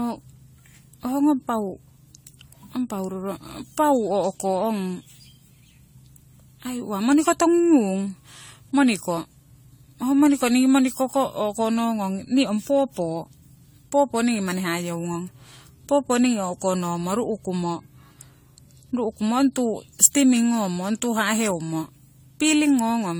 Ho ngong pau, ong pau roro pau o'ko ong, ai uwa moniko tongu ngung? Moniko, ho moniko, ningi moniko ko o'konongong nii ong popo. Popo ningi manni hayeungong, popo ningi o'konomo ru'kumo ru'kumo ong tuu steaming ngomo ong tuu heumo, peeling ngongong